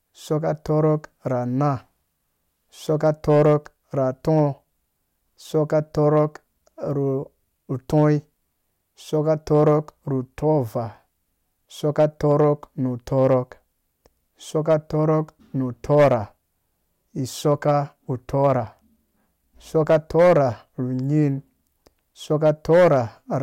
naa, isɔkka tɔrɔk ra tɔɔ, isɔkka tɔrɔk ru tɔvaa, isɔkka tɔrɔk ru tɔrra, isɔkka tɔrra, isøka tɔrra, isɔkka tɔrra, isɔkka tɔrra ru nyin, isɔkka tɔrra